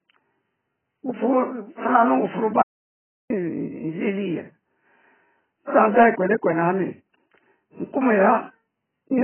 fena nu fena wufuour obami mma lie liyel dzang dzo ikuenikue ehami nkuomuya nyi